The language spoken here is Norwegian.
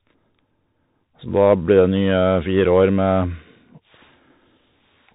Så da blir det nye fire år med